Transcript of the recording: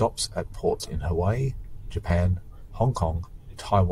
stops at ports in Hawaii, Japan, Hong Kong, Taiwan